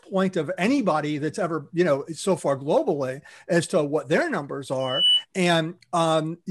point of anybody that's ever, you know, so far globally as to what their numbers are. And, um, you